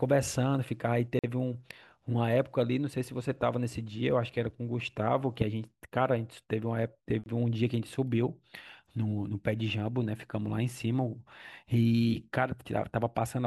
conversando, ficar. Aí teve um Uma época ali, não sei se você tava nesse dia, eu acho que era com o Gustavo, que a gente, cara, a gente teve uma época, teve um dia que a gente subiu no, no pé de jambo, né? Ficamos lá em cima. o- E, cara, tira- tava passando